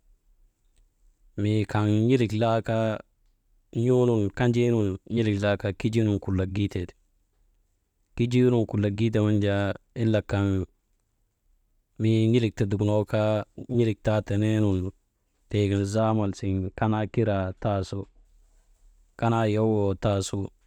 mii kaŋ n̰ilik laakaa n̰uu nun kanji nun n̰ilik laa kaa kijii nun kulak giiteeti, kijii nun kulak giitee waŋ jaa ile kaŋ mii n̰ilik ti dukunoo kaa n̰ilik taa tenee nun tii kan zaamal siŋ kanaa kiraa tasu, kanaa yowoo taasu